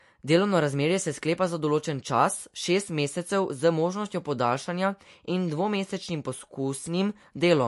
Delovno razmerje se sklepa za določen čas šest mesecev z možnostjo podaljšanja in dvomesečnim poskusnim delom.